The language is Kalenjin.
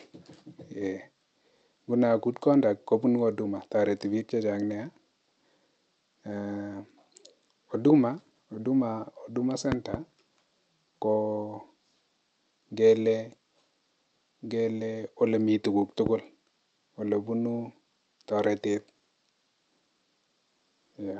Nguno good conduct kobunu huduma, toreti biik chechang nea. Huduma centre ko ngele ole mi tuguk tugul, ole bunu toretet.